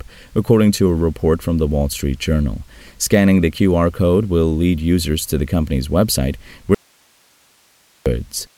according to a report from the Wall Street Journal. Scanning the QR code will lead users to the company's website, where goods.